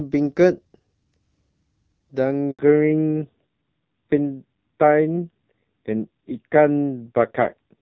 Beancurd Daging Penyet and Ian Bkar